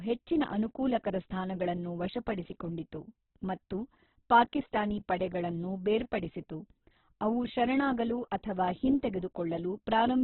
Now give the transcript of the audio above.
ಹೆಚ್ಚಿನ ಅನುಕೂಲಕರ ಸ್ಥಾನಗಳನ್ನು ವಶಪಡಿಸಿಕೊಂಡಿತು ಮತ್ತು ಪಾಕಿಸ್ತಾನಿ ಪಡೆಗಳನ್ನು ಬೇರ್ಪಡಿಸಿತು, ಅವು ಶರಣಾಗಲು ಅಥವಾ ಹಿಂತೆಗೆದುಕೊಳ್ಳಲು